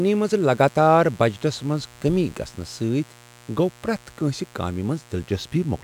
منٛز لگاتار بجٹس منٛز کٔمی گژھنہٕ سۭتۍ گوٚو پرٛیتھ کٲنسہ کامہ منز دلچسپی